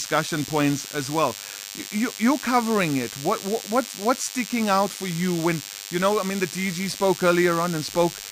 discussion points as well. You, you, are covering it. What, what what's what's sticking out for you when you know? I mean, the DG spoke earlier on and spoke